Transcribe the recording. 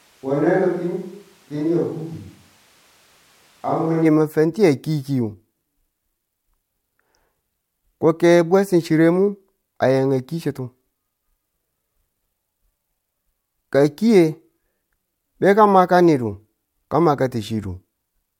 we ne lo tiyu ko ke niyan ku di. a muni min fanti kiki ko bwesim chirre mu a ya a ki chitu ka a kiye, be ka makanidu be ka makati chi yu.